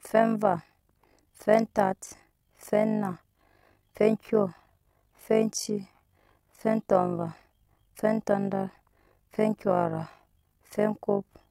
Fɛvaa fɛrart fɛnaa fɛkyɔ fɛcii fɛlɔva fɛtɔdat fekyɔra fɛkop